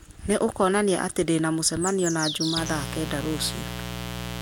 nĩ ũkonania atĩ ndĩna mũcemanio na juma thaa kenda rũciũ